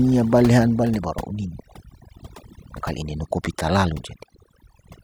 nia, bale ham, bale nia, bale ham baru a'u ninun mangkali ininu kopi talalu jadi.